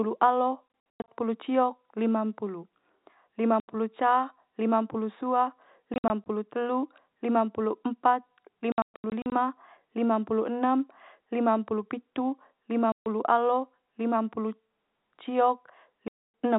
alo patpulu ciok limampulu. Limampulu ca limampulu sua limampulu telu limampulu empat limampulu lima limampulu enem limampulu pitu limampulu alo limampulu ciok